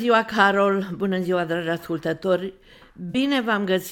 ziua, Carol! Bună ziua, dragi ascultători! Bine v-am găsit